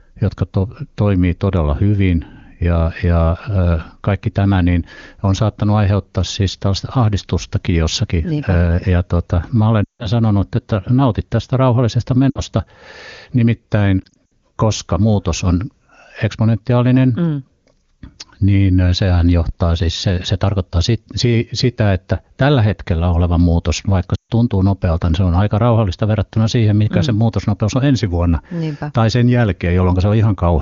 jotka to- toimii todella hyvin. Ja, ja kaikki tämä niin on saattanut aiheuttaa siis tällaista ahdistustakin jossakin. Ö, Ja tota, mä olen sanonut, että nautit tästä rauhallisesta menosta. Nimittäin koska muutos on eksponentiaalinen, mm. niin äh, sehän johtaa siis, se, se tarkoittaa sit, si, sitä, että tällä hetkellä oleva muutos, vaikka tuntuu nopealta, niin se on aika rauhallista verrattuna siihen, mikä mm. se muutosnopeus on ensi vuonna Niinpä. tai sen jälkeen, jolloin se on ihan kauheata.